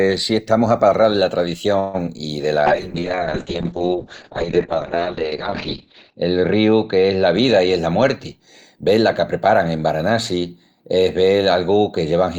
si estamus a palral dela tradición i dela India al tiempu ai de palral de Gangis, el ríu que es la vida i es la muerti. Vel la qu'apreparan en Varanasi es vel algu que llevan